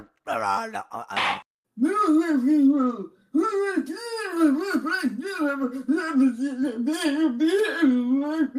What